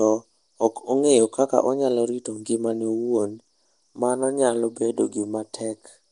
ok ong'eyo kaka onyalo rito ngimane owuon, mano nyalo bedo gima tek.